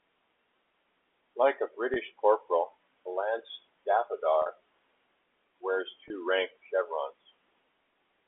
Like a British corporal, a lance daffadar wears two rank chevrons.